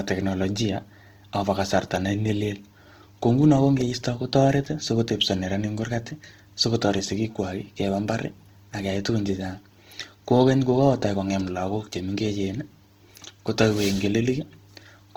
teknolojia, akobo kasrata ne lel. Ko nguno kongeisto kotoret, asikotepso neranik eng kurgat, sikotoret sigik kwak keba mbar, akeyai tugun chechang. Kokeny kokotai kongem lagok che mengechen, kotai koek ngelelik.